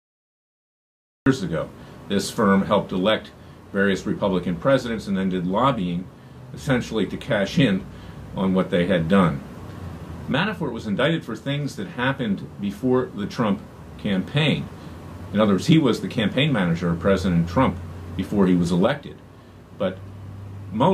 years ago. This firm helped elect various Republican presidents and then did lobbying essentially to cash in on what they had done. Manafort was indicted for things that happened before the Trump campaign. In other words, he was the campaign manager of President Trump before he was elected. But Mueller